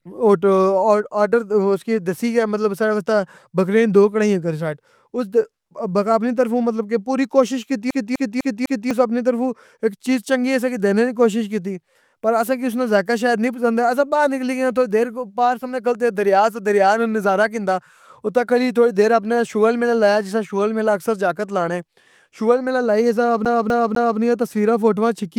آرڈر اسکا دسسی کے ساڑے واسطے بکرے نی دو کڑاہایاں کرساں اس نی اپنی طرفوں پوری کوشش کی تی اسساں اپنی طرفوں چنگی اسساں دینے نی کوشش کیتی مگر اسساں ذائقہ نی شاہد پسند آیا اس باہر نکلی گئے پار اسساں کھلدے سے پار دریا سا دریا نا نظارہ کندا اسساں فیر شگل میلا لایا جس طرح جاکت لانے شگل میلا، اسساں اپنیاں تصویراں فوٹواں چھکی